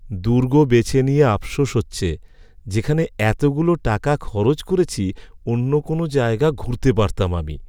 দুর্গ বেছে নিয়ে আফসোস হচ্ছে, যেখানে এতগুলো টাকা খরচ করেছি অন্য কোনো জায়গা ঘুরতে পারতাম আমি!